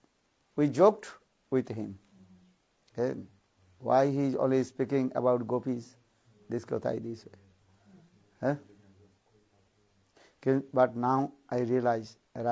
we joked with him. Then why he is always speaking about gopis, this katha, this way. Huh? But now I realize Rai